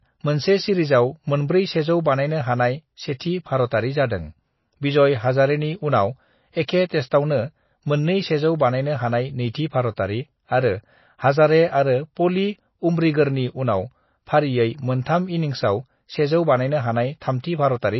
मोनसे सिरिजआव मोनब्रै सेजौ बानायनो हानाय सेथि भारताअरि जादों, विजय हजारेनि उनाव एखे तेस्तावनो मोननै सेजौ बानायनो हानाय नैथि भारतारि, आरो हजारे आरो प'लि उमरिगोरनि उनाव फारियै मोनथाम इन्निंसआव सेजौ बानायनो हानाय थामथि भारतारि